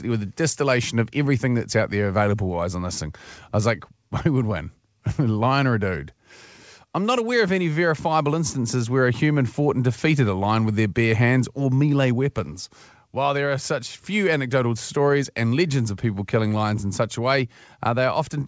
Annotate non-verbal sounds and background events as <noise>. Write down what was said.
with a distillation of everything that's out there available wise on this thing. I was like, <laughs> who would win, a <laughs> lion or a dude? I'm not aware of any verifiable instances where a human fought and defeated a lion with their bare hands or melee weapons. While there are such few anecdotal stories and legends of people killing lions in such a way, uh, they are often